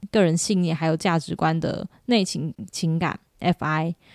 个人信念还有价值观的内倾情感 F I，